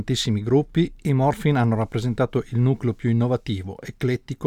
tantissimi gruppi, i Morphin hanno rappresentato il nucleo più innovativo, eclettico